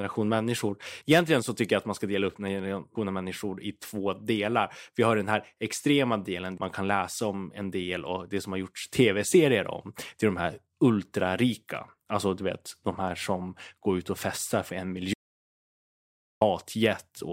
generation människor. Egentligen så tycker jag att man ska dela upp en generation människor i två delar. Vi har den här extrema delen man kan läsa om en del och det som har gjorts tv-serier om. Till de här ultrarika. Alltså du vet, de här som går ut och festar för en miljon privatjet